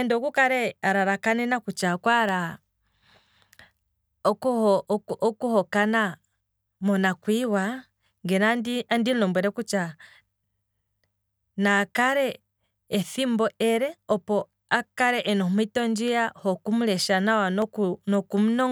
Nande oku kale alalaka nena kutya okwaala oku hokana mona kwiiwa. ngeno andimu lombwele kutya nakale ena ethimbo ele. a kale ena ompito ndjiya hokumulesha hoku mulesha nawa nokumu